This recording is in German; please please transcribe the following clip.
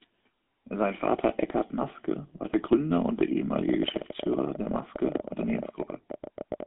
Sein Vater Eckard Maske war der Gründer und ehemalige Geschäftsführer der Maske Unternehmensgruppe.